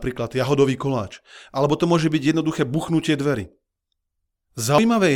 napríklad jahodový koláč. Alebo to môže byť jednoduché buchnutie dverí. Zaujímavé